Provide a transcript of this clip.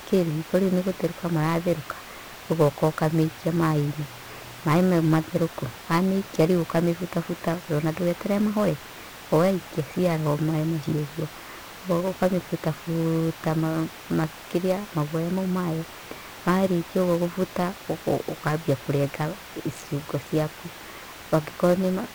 matikĩrĩ riko rĩũ nĩ gũtherũka maratherũka ũgoka ũkamĩikia maĩ-inĩ maĩĩ mau matherũku. Wa mĩikia rĩũ ũkambia kũmĩbuta buta ona ndũgeterere mahore ũgaikia ciara o maĩĩ mahiũ ũguo ũgoka ũkamĩbuta buuta makĩria, maguoya mau mayo, warĩkia ũguo gũbuta ũgo ũkambia kũrenga ciũngo ciaku, angĩkorwo nĩma